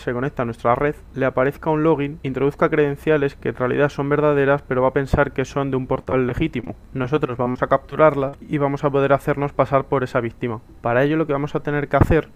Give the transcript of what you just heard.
se conecta a nuestra red le aparezca un login, introduzca credenciales que en realidad son verdaderas pero va a pensar que son de un portal legítimo. Nosotros vamos a capturarlas y vamos a poder hacernos pasar por esa víctima. Para ello lo que vamos a tener que hacer